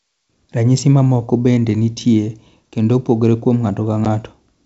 Ranyisi ma moko bende nitie kendo opogore kuom ng'ato ka ngato.